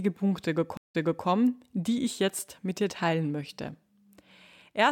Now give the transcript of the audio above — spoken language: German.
Punkte gekommen, die ich jetzt mit dir teilen möchte.